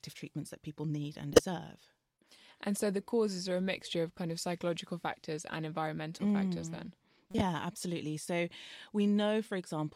treatments that people need and deserve. And so the causes are a mixture of kind of psychological factors and environmental mm. factors then. Yeah, absolutely. So we know, for example,